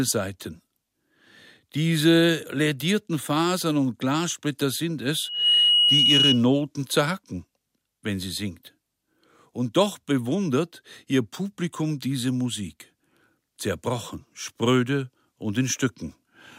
Saiten. Diese lädierten Fasern und Glassplitter sind es, die ihre Noten zerhacken, wenn sie singt. Und doch bewundert ihr Publikum diese Musik, zerbrochen, spröde und in Stücken.